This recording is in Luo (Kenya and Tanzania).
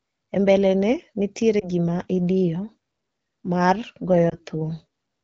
E mbele ne nitiere gima idiyo mar goyo thum.